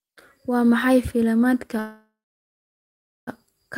waa maxay filimada ka